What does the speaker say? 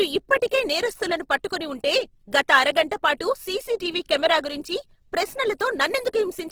ఇప్పటికే నేరస్థులను పట్టుకొని ఉంటే, గత అరగంట పాటు సీసీటీవీ కెమెరా గురించి ప్రశ్నలతో నన్నెందుకు హింసించారు?